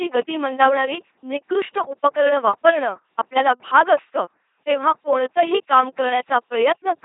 गती मंदावणारी निकृष्ट उपकरणं वापरणं आपल्याला भाग असतं, तेव्हा कोणतंही काम करण्याचा प्रयत्न